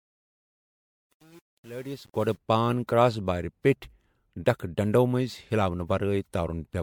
وۄٹن خٲطرٕ چھُ ایتھلیٹ كھِلٲڈِس گوڈٕ پان كراس بارٕ پیٹھۍ ، ڈٕكھہٕ ڈنڈٕو منز ہِلاونہٕ ورٲیی تارُن